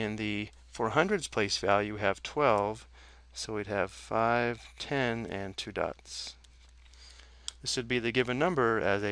in the 400s place value we have 12, so we'd have 5, 10, and two dots. This would be the given number as a